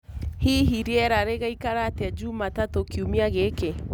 hĩhĩ rĩera rĩgaĩkara atĩa jumatatũ kĩumĩa giki